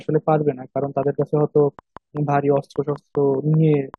আসলে পারবে না কারণ তাদের কাছে হয়তো ভারী অস্ত্র শস্ত্র নিয়ে